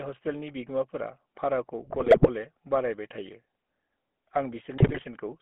हस्टेलनि बिगोमाफोरा भाराखौ गले-गले बारायबाय थायो, आं बिसोरनि बेसेनखौ